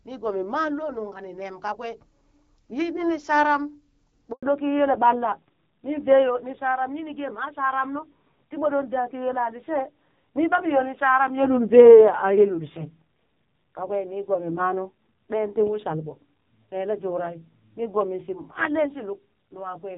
nigoomin maa loo nuŋ kani nem kakwee yi tini sharam ɓoo ɗo ko kii yele ɓalla miim vee yoo mii sharam yini geem aa sharam nu, tii ɓoo ɗot daa kii yella lishee, mii ɓaa mii yoo ni sharam ɓaa yee lul vee yoo ya, aa yelul shee, kakwee nigoomin manuu denti wishal ɓoo nelejure ni nigomi shi male shi luk nungha kwee